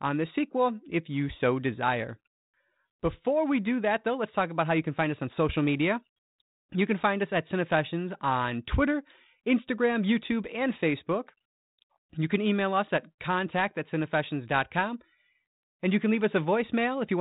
on the sequel if you so desire. Before we do that, though, let's talk about how you can find us on social media. You can find us at Cinefessions on Twitter Instagram, YouTube, and Facebook. You can email us at contact at cinefessions.com. And you can leave us a voicemail if you